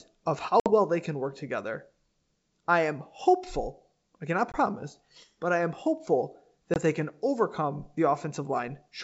of how well they can work together, I am hopeful, I cannot promise, but I am hopeful that they can overcome the offensive line